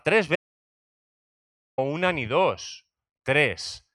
tres una ni dos, tres,